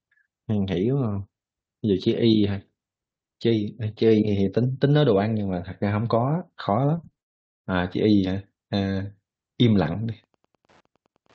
Hàng hiểu không? Ví dụ chữ Y hả? Chữ Y, chữ Y thì tính tính nói đồ ăn nhưng mà thật ra không có, khó lắm. À, chữ Y hả? À, im lặng đi.